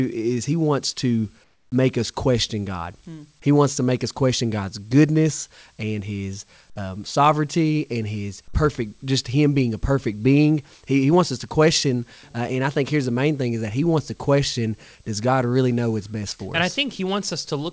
is he wants to make us question God. Mm. He wants to make us question God's goodness and His um, sovereignty and His perfect, just Him being a perfect being. He, he wants us to question, uh, and I think here's the main thing is that He wants to question: Does God really know what's best for us? And I think He wants us to look